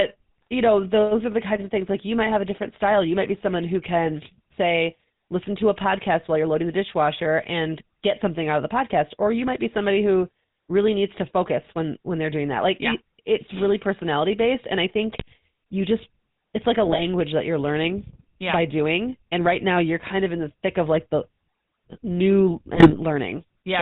you know, those are the kinds of things like you might have a different style. You might be someone who can say, listen to a podcast while you're loading the dishwasher and get something out of the podcast. Or you might be somebody who really needs to focus when when they're doing that. Like yeah. it's really personality based. And I think you just it's like a language that you're learning yeah. by doing. And right now you're kind of in the thick of like the new and learning yes.